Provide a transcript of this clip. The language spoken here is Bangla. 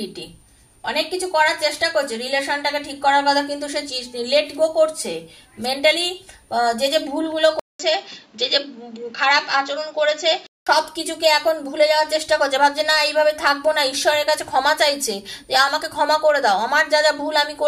অনেক কিছু করার চেষ্টা করছে রিলেশনটাকে ঠিক করার কথা কিন্তু সে লেট গো করছে মেন্টালি যে যে ভুলগুলো করেছে যে যে খারাপ আচরণ করেছে সব কিছুকে এখন ভুলে যাওয়ার চেষ্টা করছে ভাবছে না এইভাবে থাকবো না ঈশ্বরের কাছে ক্ষমা চাইছে যে আমাকে ক্ষমা করে দাও আমার যা যা ভুল আমি